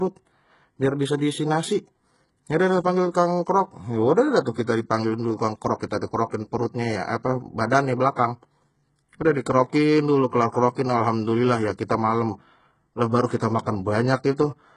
perut biar bisa diisi nasi, ya udah dah panggil tukang kerok, ya udah dah dah tu kita dipanggil tukang kerok, kita di kerokin perutnya ya apa badannye belakang udah kerokin dulu kelar dikerokin alhamdulillah ya kita malam lah baru kita makan banyak itu